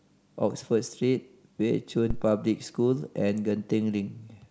Oxford Street Pei Chun Public School and Genting Link